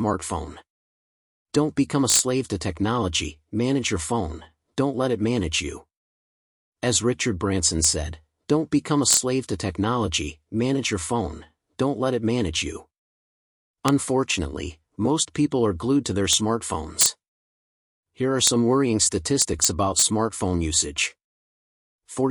smartphone. Don't become a slave to technology, manage your phone, don't let it manage you. As Richard Branson said, don't become a slave to technology, manage your phone, don't let it manage you. Unfortunately, most people are glued to their smartphones. Here are some worrying statistics about smartphone usage.